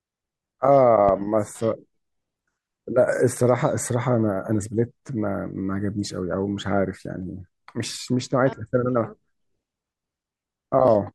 اه بس لا الصراحه الصراحه انا انا سبليت ما ما عجبنيش قوي او مش عارف يعني مش مش نوعيه الافلام اللي انا اه